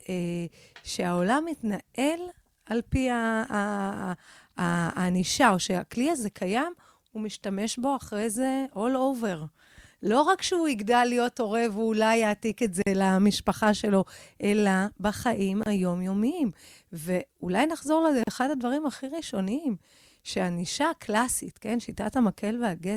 אה, שהעולם מתנהל על פי הענישה, או שהכלי הזה קיים. הוא משתמש בו אחרי זה all over. לא רק שהוא יגדל להיות הורה ואולי יעתיק את זה למשפחה שלו, אלא בחיים היומיומיים. ואולי נחזור לזה, אחד הדברים הכי ראשוניים, שענישה קלאסית, כן, שיטת המקל והגזר,